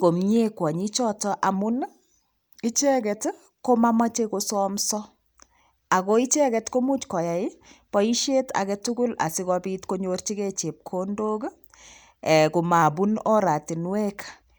koyee kwonyichoto amun icheget komamochei kosomso ako icheget komuch koyai boishet agetugul asikopit konyorchingei chepkondok komapun oratinwek